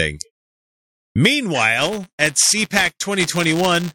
Meanwhile, at CPAC 2021,